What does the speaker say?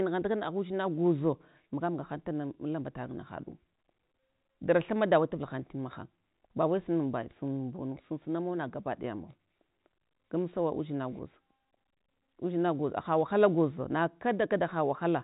nughanta kana, agha udzina gwoza maga maga han tang an lambatana haɗu, dara thamadawe tavalhan tin mahang, bawe sunba sunumbono, sunsunawa na gabaɗaya mawa. Gamsawa udzina gwoz udzina gwoz haha wahala gwoza, nakada kada haha wahala.